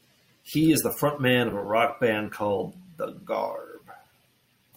He is the frontman of a rock band called The Garb.